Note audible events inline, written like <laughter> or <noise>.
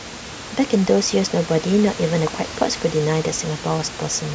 back in those years nobody not even the <noise> crackpots could deny that Singapore was blossoming